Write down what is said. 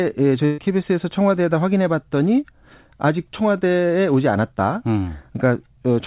예, 저희 KBS에서 청와대에다 확인해 봤더니 아직 청와대에 오지 않았다. 음. 그러니까 어,